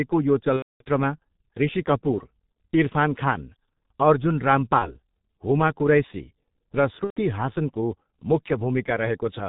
गरेको यो चलचित्रमा ऋषि कपुर, इरफान खान, अर्जुन रामपाल, हुमा कुरैसी र श्रुति हासनको मुख्य भूमिका रहेको छ।